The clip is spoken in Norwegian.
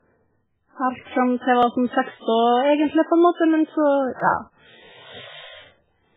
Helt fram til jeg var sånn seksten, egentlig på en måte, men så, ja